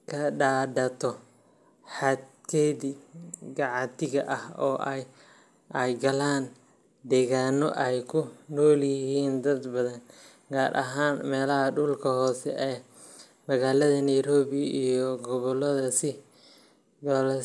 daadato xadkeedii caadiga ahaa oo ay galaan deegaano ay ku nool yihiin dad badan, gaar ahaan meelaha dhulka hoose ah. Magaalada Nairobi iyo gobollada sida